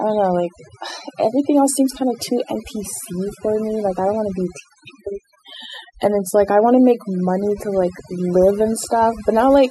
don't know, like everything else seems kind of too NPC for me. Like I don't want to be a teacher. And it's like I want to make money to like live and stuff, but now like